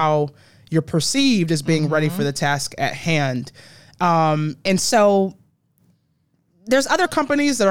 how you're perceived as being mm-hmm. ready for the mm-hmm. task at hand. Um, and so there's other companies that are